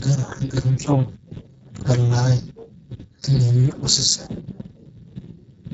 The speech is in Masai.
osigara, empiron sapuk, we laai eneengi osesen.